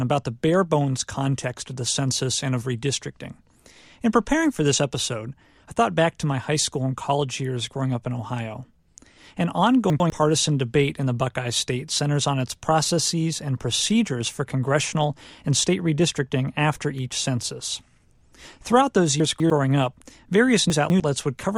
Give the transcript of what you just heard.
about the bare bones context of the census and of redistricting. In preparing for this episode, I thought back to my high school and college years growing up in Ohio. An ongoing partisan debate in the Buckeye State centers on its processes and procedures for congressional and state redistricting after each census. Throughout those years growing up, various news outlets would cover